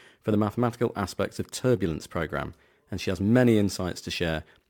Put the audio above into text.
for the Mathematical Aspects of Turbulence programme, and she has many insights to share